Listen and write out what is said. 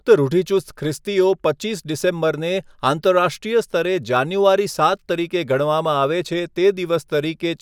રૂઢિચુસ્ત ખ્રિસ્તીઓ પચીસ ડિસેમ્બરને આંતરરાષ્ટ્રીય સ્તરે જાન્યુઆરી સાત તરીકે ગણવામાં આવે છે તે દિવસ તરીકે